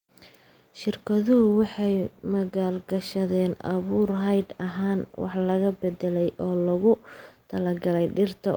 Shirkaduhu waxay maalgashadaan abuur hidde ahaan wax laga beddelay oo loogu talagalay dhirta